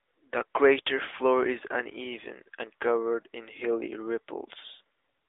The crater floor is uneven and covered in hilly ripples.